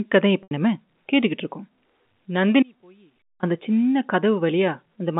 கதை இப்போ நம்ம கேட்டுக்கிட்டு இருக்கோம் நந்தினி அந்த சின்ன கதவு வழியா அந்த